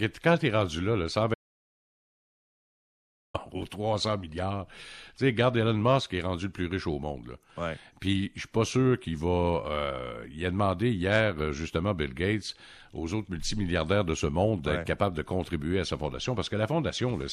t'es, rendu là, 122 ou 300 milliards, tu sais, regarde Elon Musk qui est rendu le plus riche au monde. Puis je suis pas sûr qu'il va... Euh, il a demandé hier, euh, justement, Bill Gates, aux autres multimilliardaires de ce monde d'être capable de contribuer à sa fondation, parce que la fondation,